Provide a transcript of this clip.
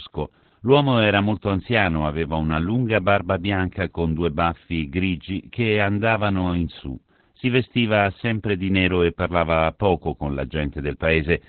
bosco. L'uomo era molto anziano, aveva una lunga barba bianca con due baffi grigi che andavano in su. Si vestiva sempre di nero e parlava poco con la gente del paese